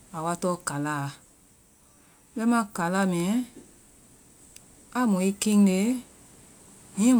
awa tɔ kalaha. Bɛimaa kala mɛɛ a nbee,